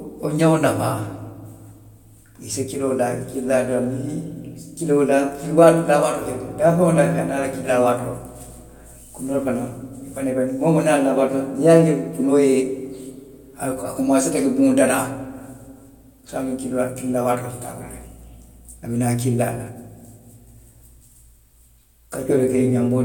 Wo ňeŋo nafaa. i si kiloo laa, kili laa dulaa niŋ i ye kiloo laa. laa waatoo teema, daafeŋ woo daafeŋ niŋ a la kili laa waatoo loŋ. kunoolu fanaŋ niŋ i la waatoo loŋ. moo woo moo niŋ a laa waatoo loŋ. Niŋ i ye a je kunoo ye, a komaaseeta ka buŋo dadaa. i si a loŋ kili waatoo; kili laa waatoo siita a bulu le. A bi naa kili laa le la. kaccoolu ka ňiŋ janboo